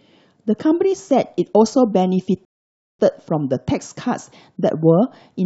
the company said it also benefit from the tax cuts that were